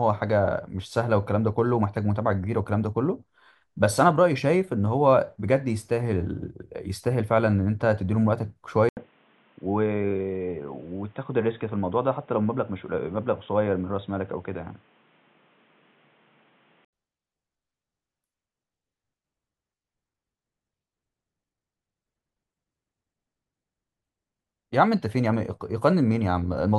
هو حاجه مش سهله والكلام ده كله ومحتاج متابعه كبيره والكلام ده كله بس انا برايي شايف ان هو بجد يستاهل يستاهل فعلا ان انت تديله من وقتك شويه و... وتاخد الريسك في الموضوع ده حتى لو مبلغ مش قليل- مبلغ صغير من راس مالك او كده يعني يا عم انت فين يا عم يق- يقنن مين يا عم الموضوع